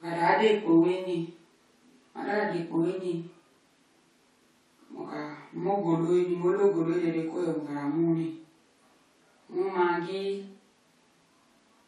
ka dà di ekpo we ní mo ka mí ogolo we ní mo ka mí ogolo we ní mo lo ogolo we dèdè kuro mo ka da mi maggi